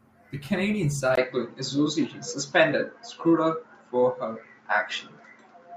The Canadian Cycling Association suspended Schroeter for her actions.